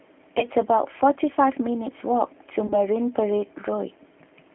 it's about forty five minutes' walk to Marine Parade Road